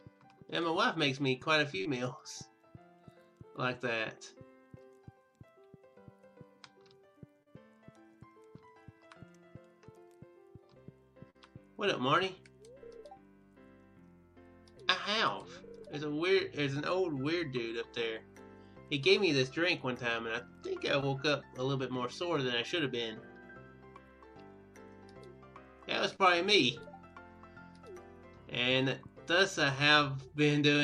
And my wife makes me quite a few meals like that. What up, Marty? I have. There's a weird, there's an old weird dude up there. He gave me this drink one time, and I think I woke up a little bit more sore than I should have been. That was probably me. And thus I have been doing